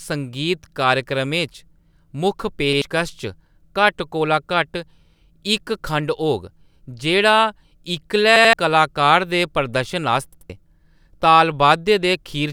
संगीत कार्यक्रमें च, मुक्ख पेशकश च घट्ट कोला घट्ट इक खंड होग, जेह्‌‌ड़ा इक्कले कलाकार दे प्रदर्शन आस्तै तालवाद्य दे खीर